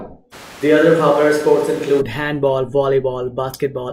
Other popular sports include handball, volleyball, basketball,